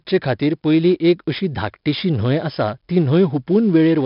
वचचे खातीर पयली एक अशी धाकटीशी न्हंय आसा ती न्हंय हुपून वेळेर